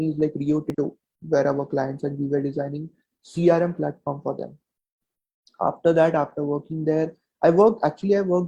like Rio Tinto, where our clients and we were designing CRM platform for them after that, after working there, I worked actually I worked